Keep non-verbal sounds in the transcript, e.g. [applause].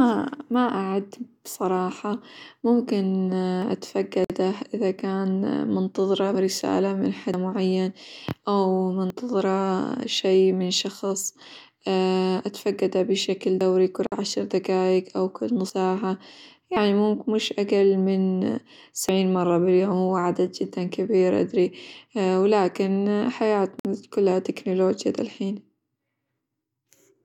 ما ما أعد بصراحة ممكن [hesitation] أتفقده إذا كان منتظرة رسالة من حدا معين، أو منتظرة شي من شخص ، [hesitation] أتفقده بشكل دوري كل عشر دقايق، أو كل نص ساعة، يعني -ممك- مش أقل من [hesitation] سبعين مرة باليوم، هو عدد جدًا كبير أدري، ولكن حياتنا كلها تكنولوجيا دا الحين.